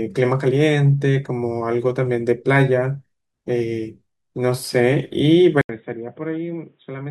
clima caliente, como algo también de playa, eh, no sé, y bueno, estaría por ahí